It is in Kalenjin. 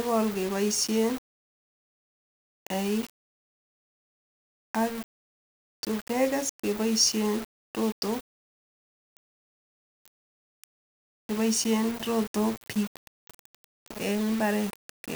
kekol kepoishen eeik akotun kekes kepoishe rotok biik eng imbaret